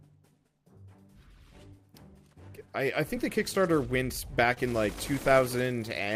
I, I think the Kickstarter went back in like